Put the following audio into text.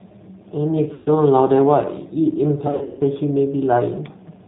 and if don't allow that what it implies is that he may be lying